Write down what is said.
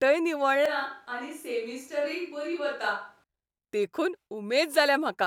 निवळ्ळां आनी सेमिस्टरय बरी वता, देखून उमेद जाल्या म्हाका.